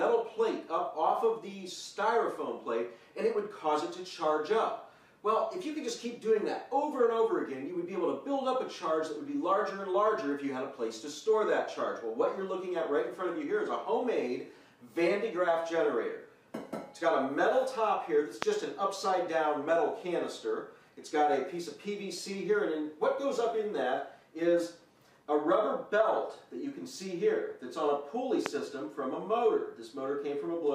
metal plate up off of the styrofoam plate and it would cause it to charge up. Well, if you could just keep doing that over and over again, you would be able to build up a charge that would be larger and larger if you had a place to store that charge. Well, what you're looking at right in front of you here is a homemade Van de Graaff generator. It's got a metal top here that's just an upside down metal canister. It's got a piece of PVC here, and what goes up in that is a rubber belt that you can see here that's on a pulley system from a motor. This motor came from a blow